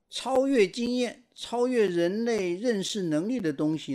超越经验、超越人类认识能力的东西